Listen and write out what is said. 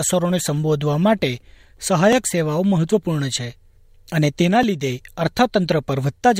અસરોને સંબોધવા માટે સહાયક સેવાઓ મહત્વપૂર્ણ છે અને તેના લીધે અર્થતંત્ર પર વધતા